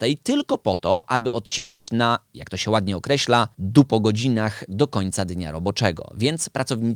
tylko po to, aby odsiedzieć na, jak to się ładnie określa, dupo godzinach do końca dnia roboczego. Więc pracownicy